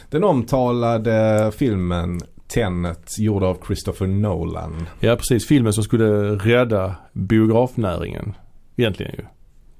den omtalade filmen Tenet gjord av Christopher Nolan. Ja precis, filmen som skulle rädda biografnäringen. Egentligen ju.